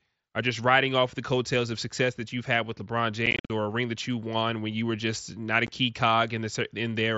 are just riding off the coattails of success that you've had with LeBron James or a ring that you won when you were just not a key cog in the in their